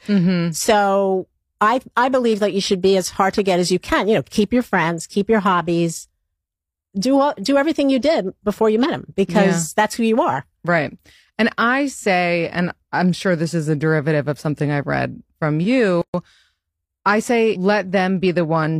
Mm-hmm. So I, I believe that you should be as hard to get as you can. You know, keep your friends, keep your hobbies, do all, do everything you did before you met him because yeah. that's who you are. Right. And I say, and I'm sure this is a derivative of something I've read from you. I say, let them be the one